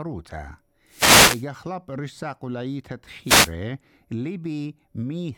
العروتا يخلب رشاق قلائي تدخيرة لبي